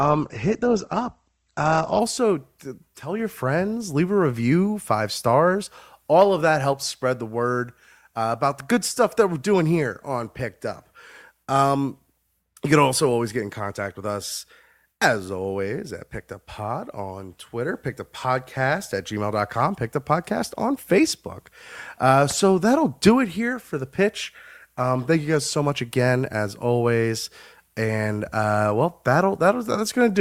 Um, hit those up. Uh, also, t- tell your friends, leave a review, five stars. All of that helps spread the word uh, about the good stuff that we're doing here on Picked Up. Um, you can also always get in contact with us, as always, at Picked Up Pod on Twitter, Picked Up Podcast at gmail.com, Picked Up Podcast on Facebook. Uh, so that'll do it here for the pitch. Um, thank you guys so much again, as always. And uh, well, that'll, that'll that's going to